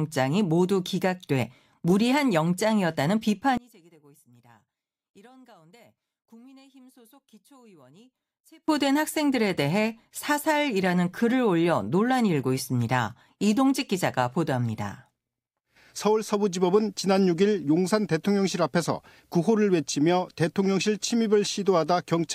모두 기각돼 무리한 영장이었다는 비판이 제기되고 있습니다. 이런 가운데 국민의힘 소속 기초의원이 체포된 학생들에 대해 사살이라는 글을 올려 논란이 일고 있습니다. 이동직 기자가 보도합니다. 서울 서부지법은 지난 6일 용산 대통령실 앞에서 구호를 외치며 대통령실 침입을 시도하다 경찰에